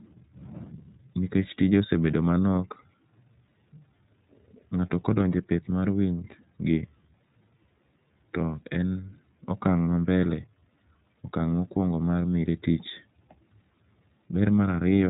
nikech tije osebedo manok, nga'to ka odonje pith mar winygi to en okang'ma mbele mokuongo' mar miri tich. Ber mar ariyo